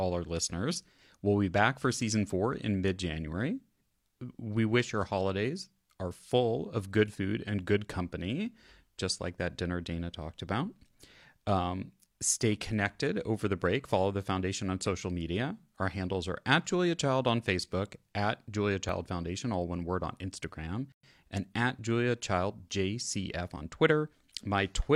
all our listeners. We'll be back for season four in mid January. We wish your holidays are full of good food and good company, just like that dinner Dana talked about. Um, Stay connected over the break. Follow the foundation on social media. Our handles are at Julia Child on Facebook, at Julia Child Foundation, all one word on Instagram, and at Julia Child JCF on Twitter. My Twitter